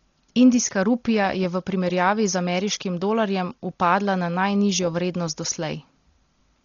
Indijska rupija je v primerjavi z ameriškim dolarjem upadla na najnižjo vrednost doslej.